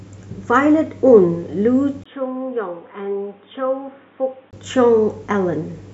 Violet Oon Loo Choon Yong and Choe Fook Cheong Alan